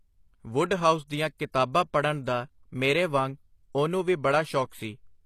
Wodehouse ਦੀਆਂ ਕਿਤਾਬਾਂ ਪੜ੍ਹਨ ਦਾ, ਮੇਰੇ ਵਾਂਗ, ਉਹਨੂੰ ਵੀ ਬੜਾ ਸ਼ੌਕ ਸੀ.